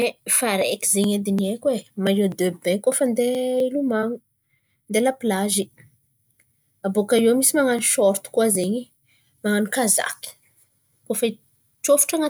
fa araiky zen̈y fo edy ny haiko ai. Mayo debain kôa fa andeha hiloman̈o, andeha laplagy. Abôkà eo misy man̈ano shorty kôa zen̈y, man̈ano kazaky kôa fa hitsôfotro